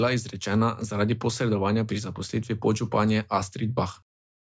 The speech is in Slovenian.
bila izrečena zaradi posredovanja pri zaposlitvi podžupanje Astrid Bah.